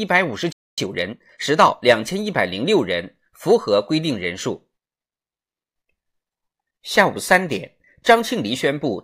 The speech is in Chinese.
一百五十九人，实到两千一百零六人，符合规定人数。下午三点，张庆黎宣布